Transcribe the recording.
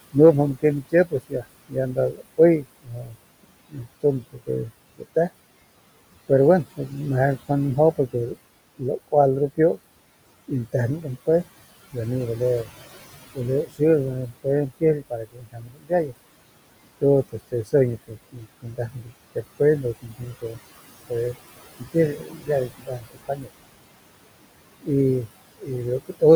anu mjau makiy mikie pus ya nda lapiy latsunt bakey gute pero gueno meje njuande mjau porque lakual ru piu y ntejen ru mpe lami bale xi mpe nkijily para que gañjiaung ru mbiayat ndudat asijiñat ndejendat ñkie mpe ndudat njaung pur mpe ñkijily nkiejen y ndejendat bajañyat y biu katus